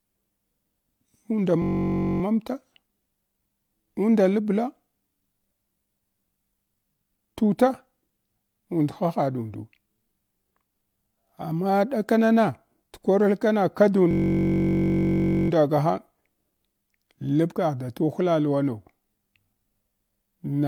enda mamta unda labla tuta undha haɗundu amma ɗakanan tkorlkana kadunda gahang lapkagh da tuhla luwano, na